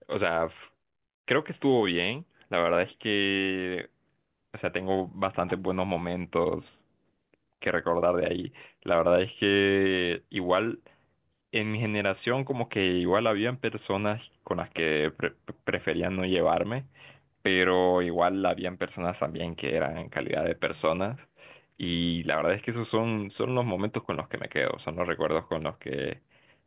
o sea, f- creo que estuvo bien. La verdad es que, o sea, tengo bastantes buenos momentos que recordar de ahí. La verdad es que igual en mi generación como que igual habían personas con las que pre- pre- preferían no llevarme. pero igual habían personas también que eran en calidad de personas y la verdad es que esos son, son los momentos con los que me quedo, son los recuerdos con los que,